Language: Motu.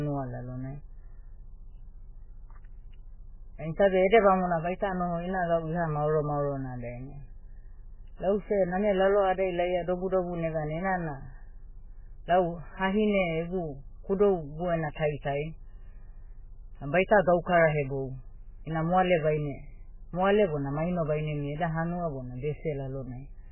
hanua lalonai. Ain tabe edebamona baita noho ina gau iha maoro maorona dainai. Lause name lalohadai laia dobudobu neganai enana, lau hahine egu, kudougu ena taitai, na baita gaukara hebou. Ina moale baine- moale bona maino baine mia eda hanua bona bese lalonai.